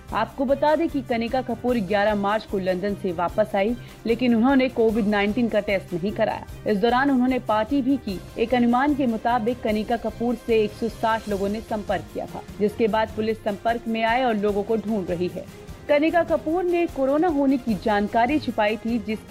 आपको बता दें कि कनिका कपूर 11 मार्च को लंदन से वापस आई लेकिन उन्होंने कोविड 19 का टेस्ट नहीं कराया इस दौरान उन्होंने पार्टी भी की एक अनुमान के मुताबिक कनिका कपूर से 160 लोगों ने संपर्क किया था जिसके बाद पुलिस संपर्क में आए और लोगों को ढूंढ रही है कनिका कपूर ने कोरोना होने की जानकारी छुपाई थी जिसके